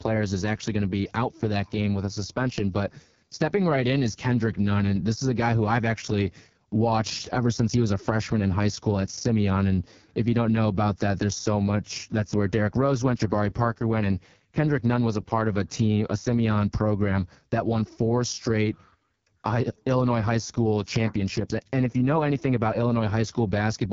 players is actually going to be out for that game with a suspension, but stepping right in is Kendrick Nunn, and this is a guy who I've actually watched ever since he was a freshman in high school at Simeon. And if you don't know about that, there's so much. That's where Derrick Rose went, Jabari Parker went, and Kendrick Nunn was a part of a team, a Simeon program that won four straight uh, Illinois high school championships. And if you know anything about Illinois high school basketball